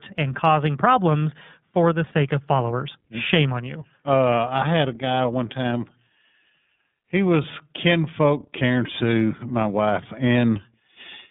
and causing problems for the sake of followers. Yep. Shame on you. Uh, I had a guy one time. He was kinfolk Karen Sue, my wife, and